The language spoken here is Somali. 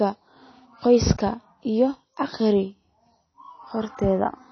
qoyska iyo aqri horta